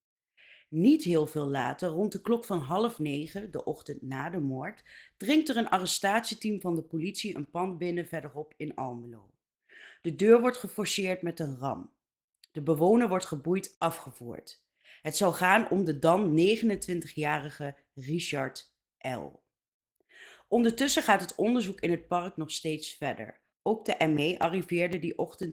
Niet heel veel later, rond de klok van half negen, de ochtend na de moord, dringt er een arrestatieteam van de politie een pand binnen verderop in Almelo. De deur wordt geforceerd met een ram. De bewoner wordt geboeid afgevoerd. Het zou gaan om de dan 29-jarige Richard L. Ondertussen gaat het onderzoek in het park nog steeds verder. Ook de ME arriveerde die ochtend